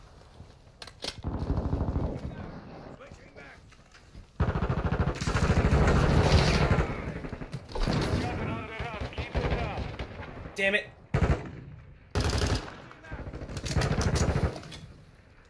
damn it.